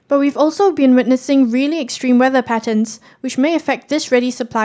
but we've also been witnessing really extreme weather patterns which may affect this ready supply